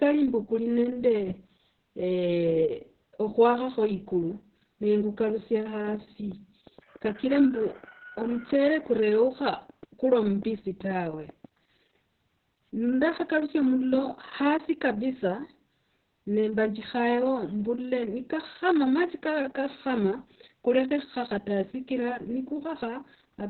mbu kuli nende okhwakhakho yikilu, nekukalisa hasi kakira mbu omuchele kureukha kuli ombisi tawe. Ndakhalusya muloo hasi kabisa nembajigaha yaho mbule nikakhama, machi kala kakhakhama kulekhe nikuaha tawe. Sikra nikuaha,